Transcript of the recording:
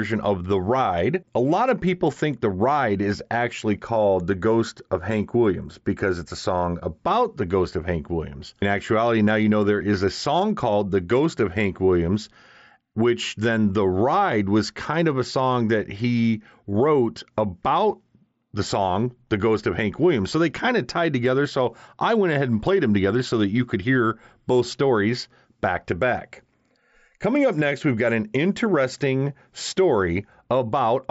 version of The Ride. A lot of people think The Ride is actually called The Ghost of Hank Williams because it's a song about the ghost of Hank Williams. In actuality, now you know there is a song called The Ghost of Hank Williams which then The Ride was kind of a song that he wrote about the song, The Ghost of Hank Williams. So they kind of tied together. So I went ahead and played them together so that you could hear both stories back to back. Coming up next, we've got an interesting story about